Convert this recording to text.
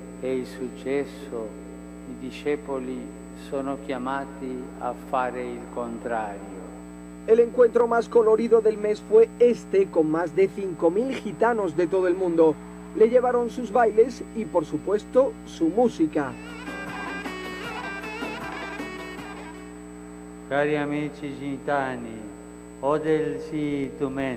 e il successo, i discepoli sono chiamati a fare il contrario. El encuentro más colorido del mes fue este, con más de 5.000 gitanos de todo el mundo. Le llevaron sus bailes y, por supuesto, su música. Cari amici gitani, Odel Odelsi Domenza.